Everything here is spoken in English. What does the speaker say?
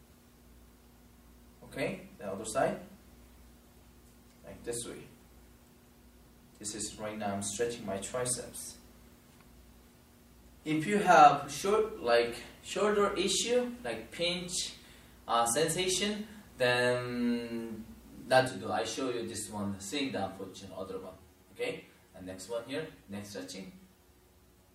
Okay, the other side, like this way. This is right now I'm stretching my triceps. If you have short, like shoulder issue, like pinch uh, sensation, then not to do. I show you this one, sitting down position, other one. Okay? And next one here, neck stretching.